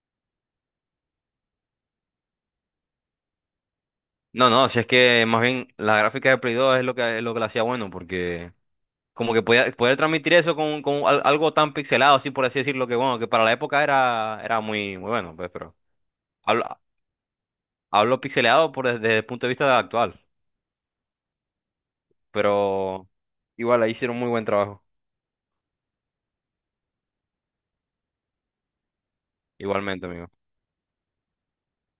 No, no, si es que más bien la gráfica de Play 2 es lo que, es lo que la hacía bueno, porque como que podía, poder transmitir eso con, con al- algo tan pixelado, así por así decirlo, que bueno, que para la época era, era muy, muy bueno, pues, pero hablo, hablo pixelado por, desde el punto de vista actual, pero igual ahí hicieron muy buen trabajo, igualmente, amigo.